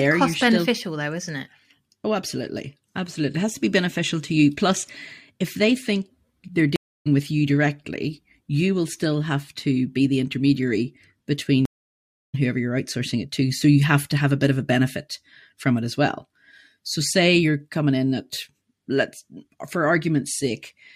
be cost beneficial still... though, isn't it? Oh, absolutely, absolutely. It has to be beneficial to you. Plus, if they think they're dealing with you directly, you will still have to be the intermediary between whoever you're outsourcing it to. So you have to have a bit of a benefit from it as well. So say you're coming in at let's for argument's sake,